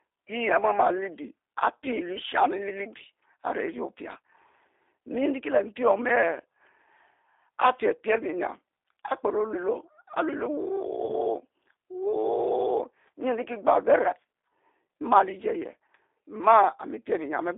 okelo le' even le e'nue e'ri dzo dzo dselo ke'lon keje fe e'fe tche kiige fe, ki'ri'nu puat, o'fi kelo,